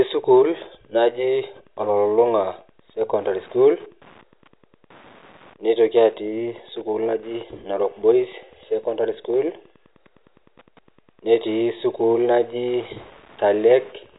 school naji ololulung'a secondary school nitoki atii school naji narok boys secondary school netii school naji talek